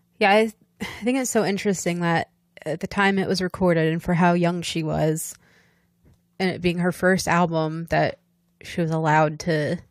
yeah i, I think it's so interesting that at the time it was recorded and for how young she was and it being her first album that she was allowed to